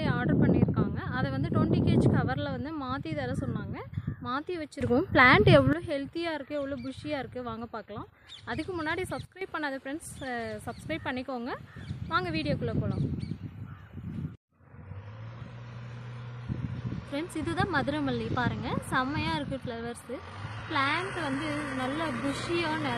order பண்ணியிருக்காங்க அதை வந்து டுவெண்ட்டி கேஜ் கவரில் வந்து மாற்றி தர சொன்னாங்க மாற்றி வச்சுருக்கோம் பிளான்ட் எவ்வளோ ஹெல்த்தியாக இருக்குது எவ்வளோ புஷியாக இருக்குது வாங்க பார்க்கலாம் அதுக்கு முன்னாடி சப்ஸ்கிரைப் பண்ணாத ஃப்ரெண்ட்ஸ் சப்ஸ்கிரைப் பண்ணிக்கோங்க வாங்க வீடியோக்குள்ளே போகலாம் ஃப்ரெண்ட்ஸ் இதுதான் மதுரமல்லி பாருங்கள் செம்மையாக இருக்குது ஃப்ளவர்ஸு பிளான்ட் வந்து நல்ல புஷ்ஷியாக